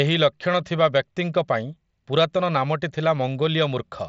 ଏହି ଲକ୍ଷଣ ଥିବା ବ୍ୟକ୍ତିଙ୍କ ପାଇଁ ପୁରାତନ ନାମଟି ଥିଲା ମଙ୍ଗୋଲୀୟ ମୂର୍ଖ